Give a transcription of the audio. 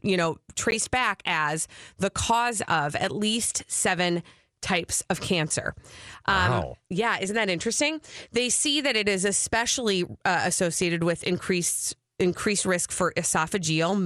you know, traced back as the cause of at least seven types of cancer. Um, wow. Yeah, isn't that interesting? They see that it is especially uh, associated with increased increased risk for esophageal,